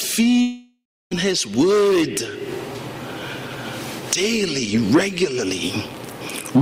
feed His Word daily, regularly.